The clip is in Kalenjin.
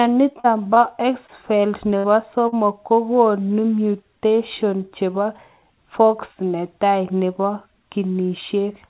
Mionitok poo Axenfeld nepoo somok kogonuu mutetions chepo FOXC netai nepo ginisiek.